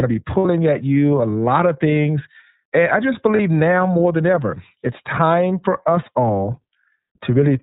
to be pulling at you, a lot of things. And I just believe now more than ever, it's time for us all to really